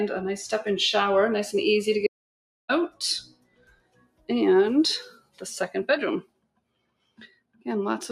a nice step-in shower, nice and easy to out. And the second bedroom. Again, lots